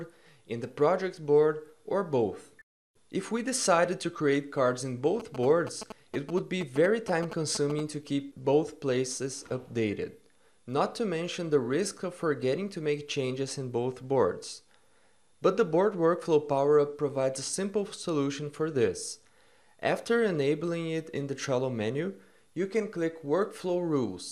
in the project board, or both. If we decided to create cards in both boards, it would be very time consuming to keep both places updated, not to mention the risk of forgetting to make changes in both boards. But the board workflow power-up provides a simple solution for this. After enabling it in the Trello menu, you can click Workflow Rules,